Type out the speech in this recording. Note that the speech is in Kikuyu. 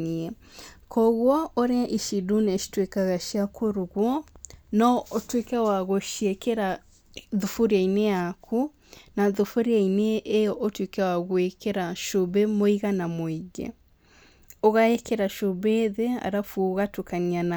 niĩ. Koguo, ũrĩa ici ndune cituĩkaga cia kũrugwo, no ũtuĩke wa gũciĩkĩra thuburia-inĩ yaku, na thuburia-inĩ ĩyo ũtuĩke wa gwĩkĩra cumbĩ mũigana mũingĩ. Ũgaĩkĩra cumbĩ thĩ, arabu ũgatukania